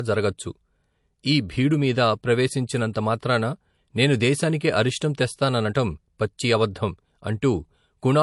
జరగచ్చు. ఈ భీడుమీద ప్రవేశించినంత మాత్రాన నేను దేశానికి అరిష్టం తెస్తాననటం పచ్చి అబద్ధం! అంటూ